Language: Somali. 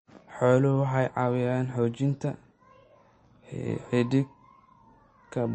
Xooluhu waxay caawiyaan xoojinta xidhiidhka